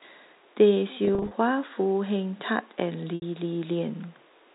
Tay Seow Huah Foo Hing Tatt and Lee Li Lian